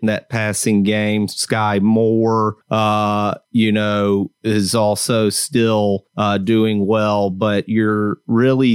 in that passing game. Skyy Moore, uh, you know, is also still uh, doing well, but you're really